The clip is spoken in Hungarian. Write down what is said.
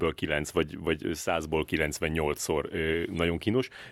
9, vagy, vagy 100-ból 98-szor nagyon kínos.